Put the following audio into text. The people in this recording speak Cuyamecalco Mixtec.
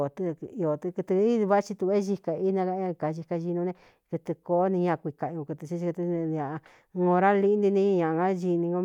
tɨ́ dɨ iō tɨ kɨtɨ váꞌaá ti tuꞌva é xíka inakaꞌan ña kaxikaxinu ne kɨtɨ kōó ni ñaa kui kaꞌ uo kɨtɨ é i kɨɨ iāꞌa ōrá liꞌi ntini ñaáini no